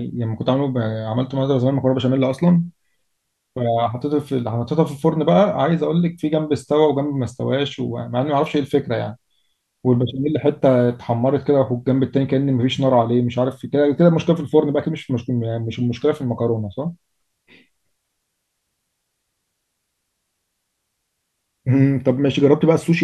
لما كنت عامله ب- عملت مره زمان مكرونه بشاميل اصلا فحطيته في حطيتها في الفرن بقى عايز اقول لك في جنب استوى وجنب ما استواش ومع اني ما اعرفش ايه الفكره يعني والبشاميل حته اتحمرت كده في الجنب التاني كأن مفيش نار عليه مش عارف في كده كده المشكله في الفرن بقى كده مش في المشكله يعني مش المشكله في المكرونه صح؟ مم. طب ماشي جربت بقى السوشي